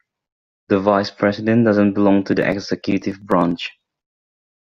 The Vice-President doesn't belong to the executive branch.